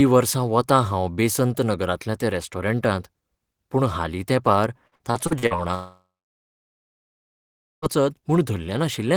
वर्सां वतां हांव बेसंत नगरांतल्या त्या रॅस्टोरंटांत, पूण हालीं तेंपार ताचो जेवणाचो वचत म्हूण धल्लें नाशिल्लें